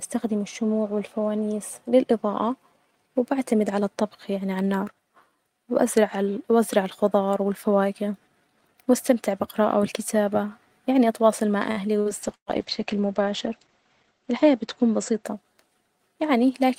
أستخدم الشموع والفوانيس للإظاءة وبعتمد علي الطبخ يعني علي النار، وأزع -وأزرع الخضار والفواكة، وأستمتع بالقراءة والكتابة يعني أتواصل مع أهلي وأصدقائي بشكل مباشر، الحياة بتكون بسيطة، يعني لكن